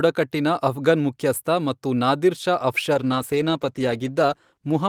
ಬುಡಕಟ್ಟಿನ ಅಫ್ಘನ್ ಮುಖ್ಯಸ್ಥ ಮತ್ತು ನಾದಿರ್ ಶಾ ಅಫ್ಶರ್ನ ಸೇನಾಪತಿಯಾಗಿದ್ದ